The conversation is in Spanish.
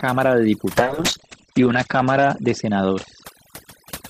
Cámara de Diputados y una Cámara de Senadores.